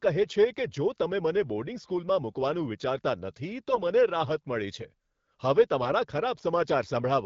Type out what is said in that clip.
કહે છે કે, જો તમે મને બોર્ડિંગ સ્કૂલમાં મૂકવાનું વિચારતાં નથી, તો મને રાહત મળી છે. હવે તમારા ખરાબ સમાચાર સંભળાવો.